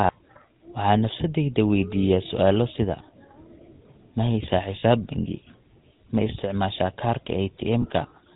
qaar, waxaan nafsaddayda weydiiyaa su’aalo sida: Ma haysaa xisaab bangi?, Ma isticmaashaa kaarka ATM ka?,